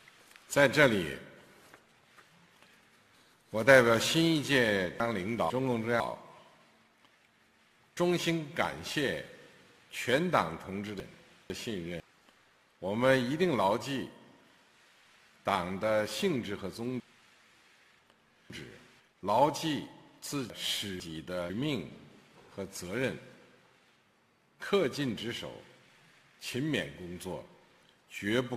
在这里，我代表新一届中共中央领导，衷心感谢全党同志的信任。我们一定牢记党的性质和宗旨，牢记自己的使命和责任，恪尽职守，勤勉工作，绝不